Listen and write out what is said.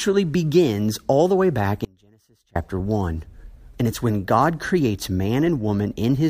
actually begins all the way back chapter 1. And it's when God creates man and woman in his